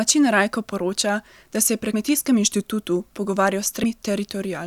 Domačin Rajko poroča, da se je pri Kmetijskem inštitutu pogovarjal s tremi teritorialci.